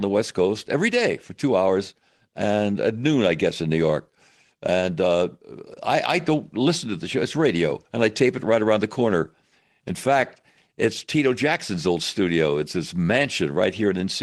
the West Coast every day for two hours, and at noon, I guess, in New York. And uh, I, I don't listen to the show. It's radio, and I tape it right around the corner. In fact, it's Tito Jackson's old studio. It's his mansion right here in